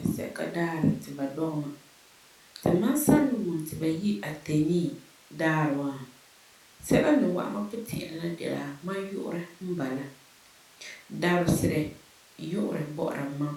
sɛka daarɛ ti ba dɔgɛ mam, ti mam san ni ta wum ti ba yi Ateni daarɛ was, sɛla n ni wa'am mam puti'irɛ n na de la mam yu'urɛ n bala, dabeserɛ yu'urɛ bɔ'ɔra mam